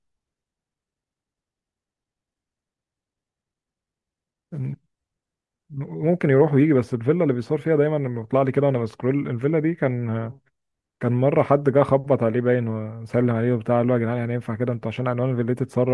م- ممكن يروح ويجي بس الفيلا اللي بيصور فيها دايما لما بيطلع لي كده وانا بسكرول الفيلا دي كان كان مره حد جه خبط عليه باين وسلم عليه وبتاع قال له يا جدعان يعني ينفع كده انتوا عشان عنوان الفيلا تتسرب